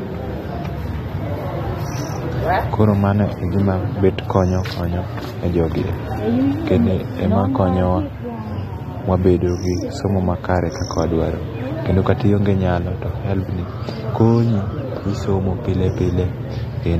koro mano egima bet konyo konyo jogi ema konyowa wabedo gi somo makare kaka wadwaro. Kendo kata ionge nyalo to hellbni konyi gi somo pile pile kendo